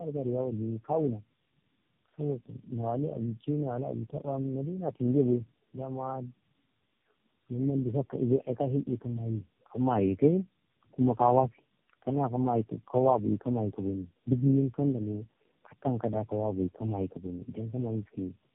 walikaw a riyawadiye ka wuna saboka na wali a bice na wali a bitaƃam enadai na tingebai danna menmadi Ngwaka ka'ibai aika yinde ka mayi ka mayekaye kuma ka wasi kana ka mayukaw kawaba ka mayukabane dik meka Ndalo ka tamka kada kawabai ka mayukaw baine inka mayusukaye